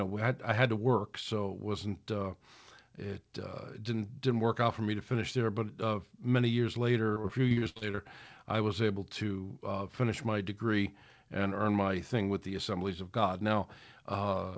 we had, I had to work so it wasn't uh, it uh, didn't didn't work out for me to finish there. But uh, many years later, or a few years later, I was able to uh, finish my degree and earn my thing with the Assemblies of God. Now, uh,